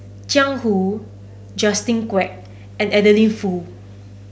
Jiang Hu Justin Quek and Adeline Foo